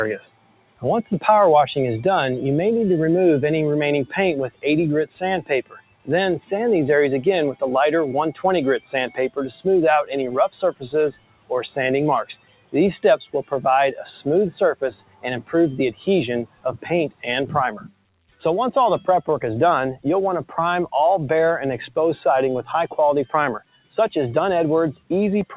areas. once the power washing is done, you may need to remove any remaining paint with 80 grit sandpaper. Then sand these areas again with the lighter 120 grit sandpaper to smooth out any rough surfaces or sanding marks. These steps will provide a smooth surface and improves the adhesion of paint and primer. So once all the prep work is done, you'll want to prime all bare and exposed siding with high quality primer, such as Dunn Edwards EZ-Prime